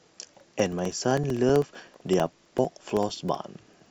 and my son loves their Pork Floss Bun